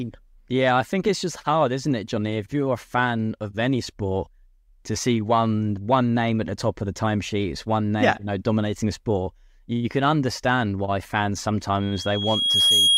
Yeah, I think it's just hard, isn't it, Johnny? If you're a fan of any sport, to see one one name at the top of the timesheet, it's one name, yeah. you know, dominating the sport. You can understand why fans sometimes they want to see